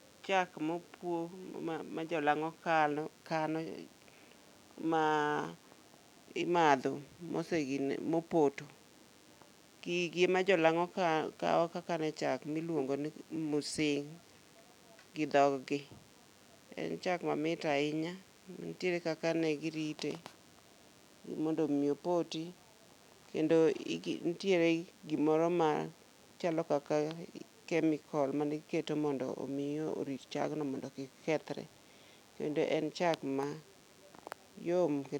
chak mopuo ma jolang'o kano ma imadho mose gine, mopoto. Gigi ema jolang'o kawo ka kane chak miluongo ni musing, gi dhog gi. En chak ma mit ahinya, nitiere kaka ne girite mondo mi opoti. Kendo igi ntiere gimoro ma chalo kaka kemikol mane iketo mondo mi orit chagno mondo kik kethre. Kendo en chak ma yom kendo